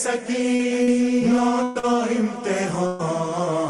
امتحان